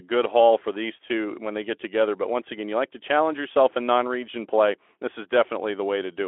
good haul for these two when they get together. But once again, you like to challenge yourself in non-region play. This is definitely the way to do